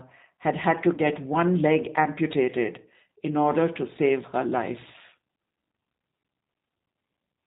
had had to get one leg amputated in order to save her life.